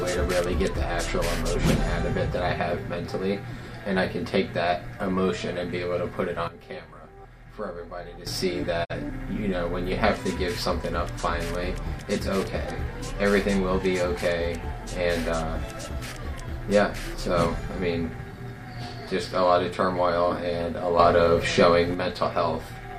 way to really get the actual emotion out of it that I have mentally. And I can take that emotion and be able to put it on camera for everybody to see that you know when you have to give something up finally, it's okay. Everything will be okay, and uh, yeah. So I mean, just a lot of turmoil and a lot of showing mental health